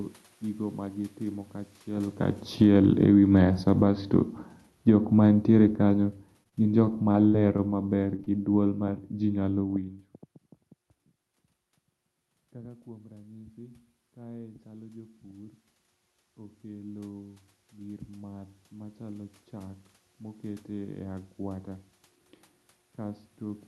gigo magitimo achiel ka chiel ewi mesa. Basto jok mantiere kanyo malero maber gi duol maji nyalo winjo. Kaka kuom ranyisi, kae chalo jopur okelo gir math machalo chak moket e agwata. Kasto